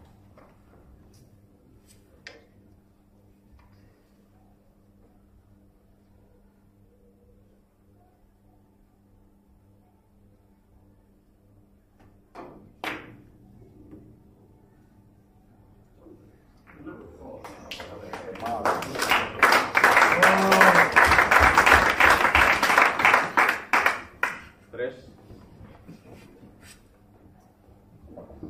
Tres.